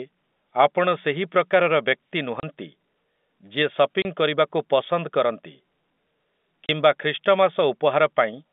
ଆପଣ ସେହି ପ୍ରକାରର ବ୍ୟକ୍ତି ନୁହଁନ୍ତି ଯିଏ ସପିଂ କରିବାକୁ ପସନ୍ଦ କରନ୍ତି, କିମ୍ବା ଖ୍ରୀଷ୍ଟମାସ ଉପହାର ପାଇଁ